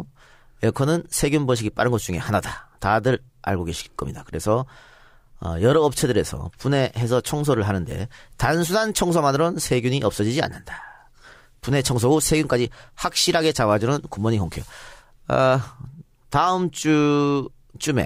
에어컨은 세균 번식이 빠른 것 중에 하나다. 다들 알고 계실 겁니다. 그래서 어, 여러 업체들에서 분해해서 청소를 하는데 단순한 청소만으론 세균이 없어지지 않는다. 분해 청소 후 세균까지 확실하게 잡아주는 굿모닝 홈케어. 아, 다음 주쯤에